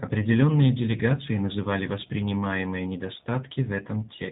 Определенные делегации называли воспринимаемые недостатки в этом